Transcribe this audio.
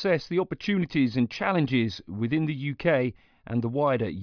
assess the opportunities and challenges within the UK and the wider